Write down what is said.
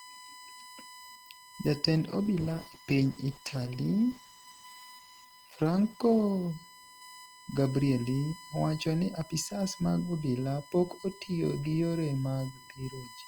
Jatend obila e piny Italy, Franco Gabrielli, owacho ni apisas mag obila pok otiyo gi yore mag thiro ji.